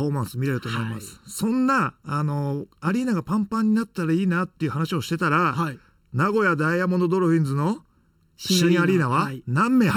フォーマンス見れると思います、はい、そんなあのアリーナがパンパンになったらいいなっていう話をしてたら、はい、名古屋ダイヤモンドドルフィンズの新アリーナは何名